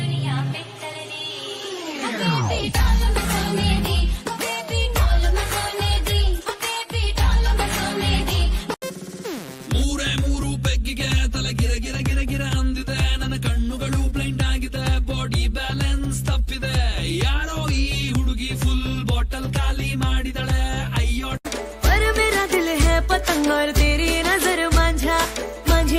और तेरी नजर मांझा मांझे